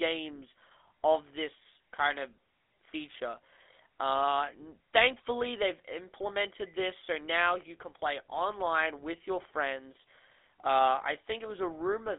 games of this kind of feature. Uh, thankfully, they've implemented this, so now you can play online with your friends. Uh, I think it was a room of